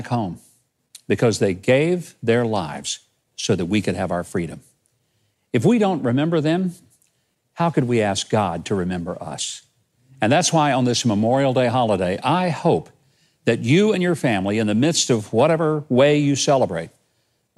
home because they gave their lives so that we could have our freedom. If we don't remember them, how could we ask God to remember us? And that's why on this Memorial Day holiday, I hope that you and your family, in the midst of whatever way you celebrate,